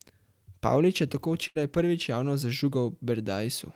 Pavlič je tako včeraj prvič javno zažugal Berdajsu.